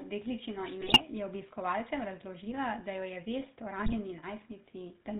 dekličino ime, je obiskovalcem razložila, da jo je vest o ranjeni najstnici